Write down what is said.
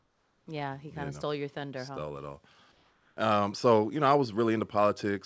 Yeah, he kind of you know, stole your thunder. Stole huh? it all. Um, so you know, I was really into politics,